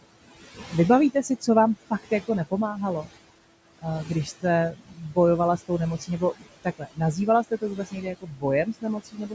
vybavíte si, co vám fakt jako nepomáhalo? Eh, když jste bojovala s tou nemocí, nebo takhle, nazývala jste to vůbec někdy jako bojem s nemocí, nebo